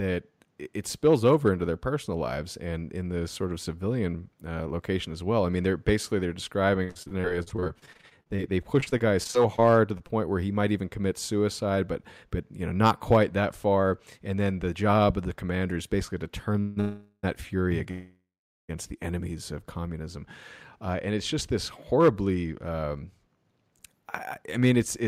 that it spills over into their personal lives and in the sort of civilian uh, location as well. I mean, they're basically they're describing scenarios where they, they push the guy so hard to the point where he might even commit suicide, but but you know not quite that far. And then the job of the commander is basically to turn that fury against the enemies of communism, uh, and it's just this horribly. Um, I, I mean, it's